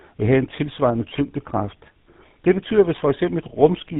vil have en tilsvarende tyngdekraft. Det betyder, at hvis for eksempel et rumskib